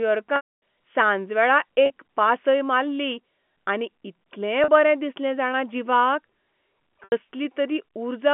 न्युयॉर्कांत सांजवेळा एक पासय माल्ली आनी इतलें बरें दिसलें जाणा जिवाक. कसली तरी उर्जा